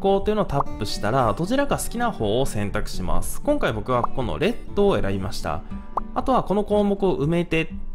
行というのをタップしたら、どちらか好きな方を選択します。今回僕はここのレッドを選びました。あとはこの項目を埋めてっ